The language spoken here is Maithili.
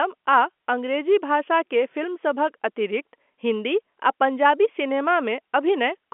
आ अंग्रेजी भाषा के फिल्मसभक अतिरिक्त हिन्दी आ पंजाबी सिनेमामे अभिनय